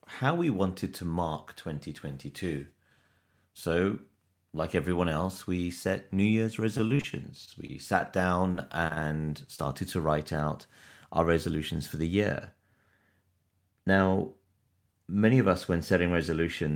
how we wanted to mark 2022. So, like everyone else, we set New Year's resolutions. We sat down and started to write out our resolutions for the year. Now, many of us, when setting resolutions,